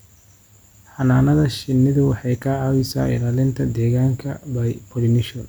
Xannaanada shinnidu waxay ka caawisaa ilaalinta deegaanka by pollination.